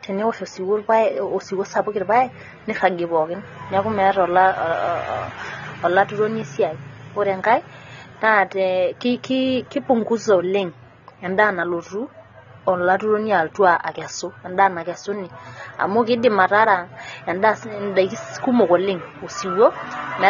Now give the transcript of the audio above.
airajie pookin. neeku meeta olaturoni esiai. ore enkae. kipungusa oleng, edaa nalotu olaturoni alotu aikesu. edaa, naikesuni. amu kidim atara. edaa sii ninye. idaikin kumok oleng osiwuo.